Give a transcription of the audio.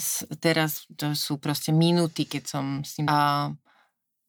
teraz to sú proste minúty, keď som s ním a